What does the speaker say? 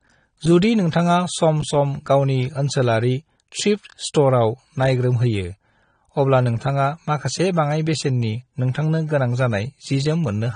जुदि नोंथाङा सम-सम गावनि ओनसोलारि थ्रिफ्ट स्टराव नाय्ग्रोम होयो, अब्ला नोंथाङा माखासे बाङाय बेसेन्नि नोंथांनो गोनां जानाय जिजोम मोन्नो